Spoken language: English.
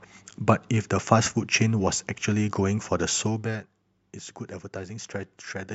but if the fast food chain was actually going for the so bad it's good advertising strategy